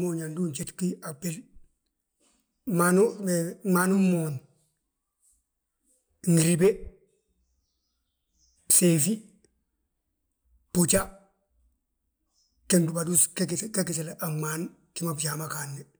húrin yaa ndu unjéd gí a bwil. Gmaani gmoon, ngiribe, séefi, bója, ge gdúba dus ge gitilu a gmaan a gi ma bijaa ma gaadni